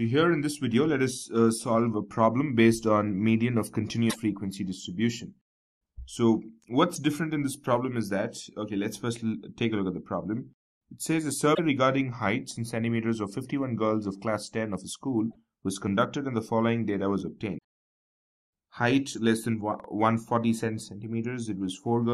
here in this video, let us uh, solve a problem based on median of continuous frequency distribution. So what's different in this problem is that, okay, let's first take a look at the problem. It says a survey regarding heights in centimeters of 51 girls of class 10 of a school was conducted and the following data was obtained. Height less than 140 centimeters, it was 4